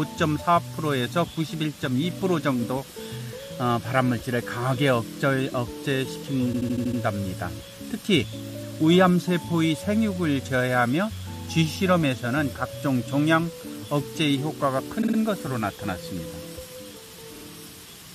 65.4%에서 91.2% 정도 어, 발암물질을 강하게 억제, 억제시킨답니다. 특히 위암세포의 생육을 저해하며 쥐 실험에서는 각종 종양 억제의 효과가 큰 것으로 나타났습니다.